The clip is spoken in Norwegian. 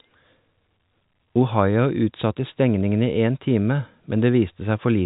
Ohio utsatte stengningen i én time, men det viste seg for